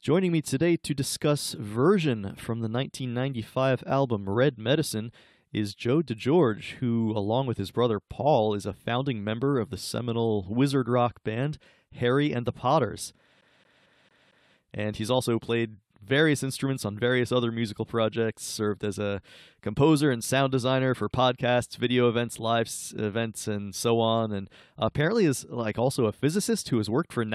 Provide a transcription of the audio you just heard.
Joining me today to discuss Version from the 1995 album Red Medicine is Joe DeGeorge, who, along with his brother Paul, is a founding member of the seminal wizard rock band Harry and the Potters. And he's also played various instruments on various other musical projects, served as a composer and sound designer for podcasts, video events, live events, and so on. And apparently is like also a physicist who has worked for